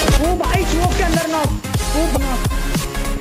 ना